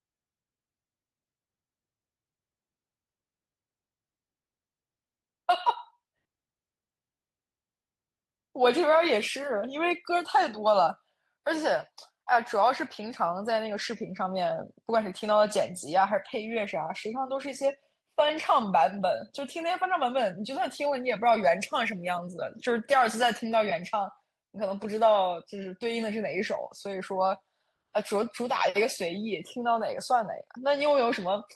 我这边儿也是，因为歌太多了，而且，哎，主要是平常在那个视频上面，不管是听到的剪辑啊，还是配乐啥，实际上都是一些翻唱版本。就听那些翻唱版本，你就算听了，你也不知道原唱什么样子的就是第二次再听到原唱，你可能不知道就是对应的是哪一首。所以说，呃，主主打一个随意，听到哪个算哪个。那你又有什么